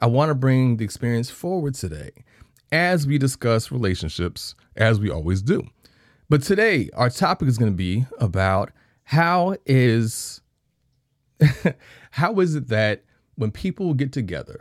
I want to bring the experience forward today as we discuss relationships, as we always do. But today, our topic is going to be about how is how is it that when people get together,